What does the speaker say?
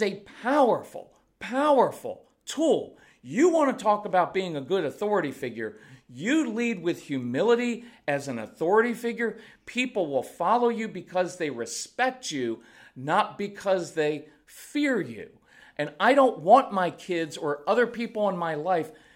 a powerful, powerful tool you want to talk about being a good authority figure. You lead with humility as an authority figure. People will follow you because they respect you, not because they fear you. And I don't want my kids or other people in my life